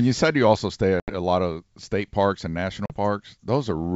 and you said you also stay at a lot of state parks and national parks. Those are really